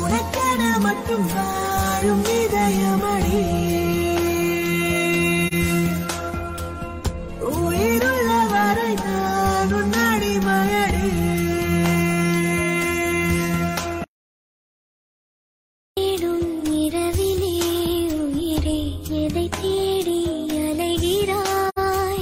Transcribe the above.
மட்டும் வாழும் இதயமடி உயிருள்ள வரை தேடும் இரவிலே உயிரே எதை தேடி அலைகிறாய்